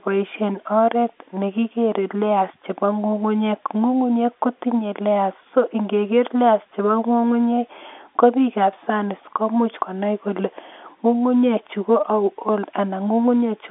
keboishien oret nekikere layers chebo ngungunyek, ngungunyek kotinye layers so ingekeer leas chebo ngungunyek kobik Che bo sanis komuch konai kole ngungunye chu